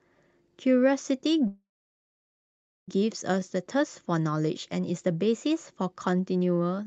curiosity gives us the thirst for knowledge and is the basis for continual